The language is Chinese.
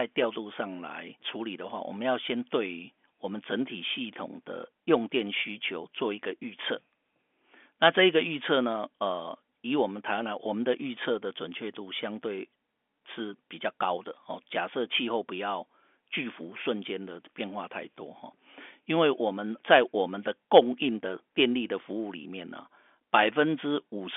调度上来处理的话，我们要先对于我们整体系统的用电需求做一个预测。那这一个预测呢，呃，以我们台湾呢，我们的预测的准确度相对是比较高的哦。假设气候不要。巨幅瞬间的变化太多哈，因为我们在我们的供应的电力的服务里面呢，百分之五十